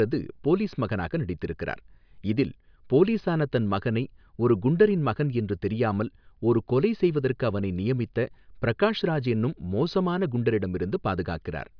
இவரது போலீஸ் மகனாக நடித்திருக்கிறார், இதில் போலீசான தன் மகனை ஒரு குண்டரின் மகன் என்று தெரியாமல் ஒரு கொலை செய்வதற்கு அவனை நியமித்த பிரகாஷ் ராஜ் என்னும் மோசமான குண்டரிடமிருந்து பாதுகாக்கிறார்.